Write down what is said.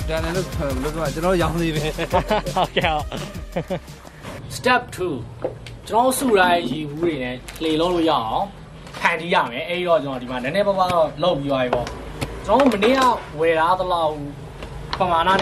တယ်လည်းလို့လို့ပြောကျွန်တော်ရောင်းသေးပဲဟုတ်ကဲ့ဟုတ် step 2ကျွန်တော်စုတိုင်းရေဘူးတွေနဲ့လှေလုံးလို့ရအောင်ဖန်တီးရမယ်အဲ့တော့ကျွန်တော်ဒီမှာနည်းနည်းပါးပါးတော့လောက်ပြီးသွားပြီပေါ့ကျွန်တော်မနေ့ကဝယ်ထားသလောက်ပမာဏန